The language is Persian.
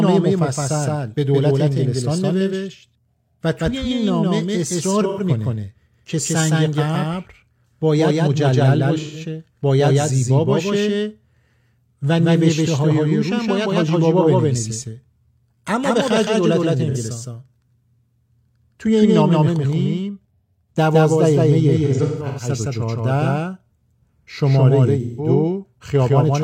نامه مفصل به دولت انگلستان نوشت و توی این نامه اصرار میکنه که سنگ قبر باید مجلل باشه باید زیبا باشه و نوشته های روش هم باید حاجی بابا بنویسه اما به خرج دولت انگلستان توی این نامه میخونیم دوازده می 1814 شماره دو خیابان